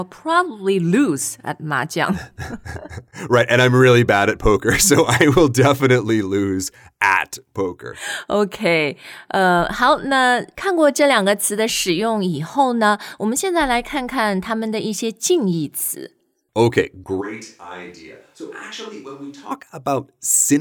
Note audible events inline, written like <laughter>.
will probably lose at <laughs> Right, and I'm really bad at poker, so <laughs> I will definitely lose at poker. OK，呃，好，那看过这两个词的使用以后呢，我们现在来看看它们的一些近义词。Okay, great idea. So, actually, when we talk about